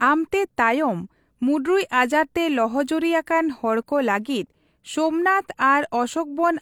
ᱟᱢᱛᱮ ᱛᱟᱭᱚᱢ ᱢᱩᱸᱰᱨᱩᱡ ᱟᱡᱟᱨᱛᱮ ᱞᱚᱦᱚᱡᱩᱨᱤ ᱟᱠᱟᱱ ᱦᱚᱲᱠᱚ ᱞᱟᱹᱜᱤᱫ ᱥᱳᱢᱱᱟᱛᱷ ᱟᱨ ᱚᱥᱳᱠᱵᱚᱱ